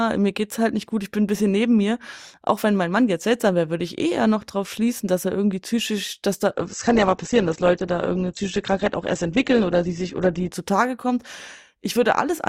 mir geht's halt nicht gut, ich bin ein bisschen neben mir. Auch wenn mein Mann jetzt seltsam wäre, würde ich eher noch drauf schließen, dass er irgendwie psychisch, dass da, es kann ja mal passieren, dass Leute da irgendeine psychische Krankheit auch erst entwickeln oder die sich, oder die zutage kommt ich würde alles